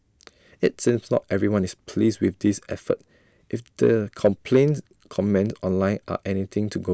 IT seems not everyone is pleased with this effort if the complaints comments online are anything to go